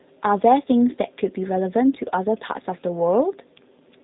are there things that could be relevant to other parts of the world